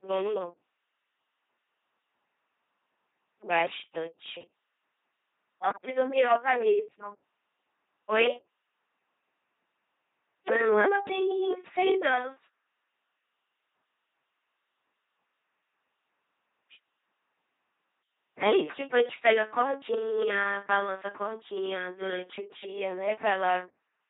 não. Bastante. Te dorminhoca nisso. Oi? Não, ela tem seis anos. É isso, tipo, a gente pega a cordinha, balança a cordinha durante o dia, né? Pra ela